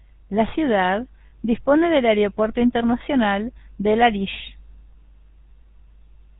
La ciudad dispone del aeropuerto internacional del El Arish.